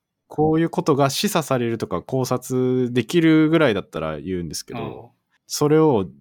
こういうことが示唆されるとか考察できるぐらいだったら言うんですけど、それを